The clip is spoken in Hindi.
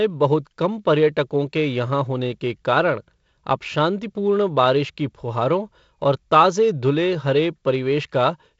बहुत कम पर्यटकों के यहाँ होने के कारण, आप शांतिपूर्ण बारिश की फुहारों और ताज़े धुले हरे परिवेश का